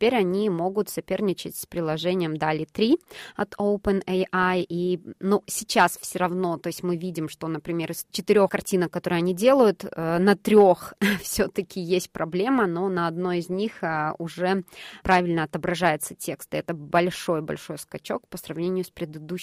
они могут соперничать с приложением DALI 3 от OpenAI. И ну, сейчас все равно, то есть мы видим, что, например, из четырех картинок, которые они делают, э, на трех все-таки есть проблема, но на одной из них а, уже правильно отображается текст. И это большой-большой скачок по сравнению с предыдущей